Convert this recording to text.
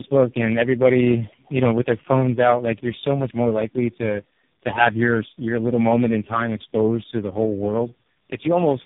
Facebook and everybody, you know, with their phones out, like you're so much more likely to to have your your little moment in time exposed to the whole world that you almost